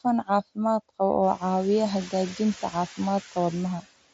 caafimaad qaba oo caawiya hagaajinta caafimaadka wadnaha.